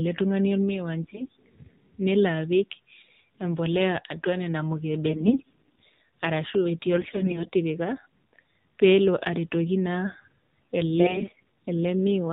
ele tung'ani olmiiwa inji, nelo apik empolea atua nena mukebeni, arashu etii olchani otipika, peelo aretoki naa ele miiwa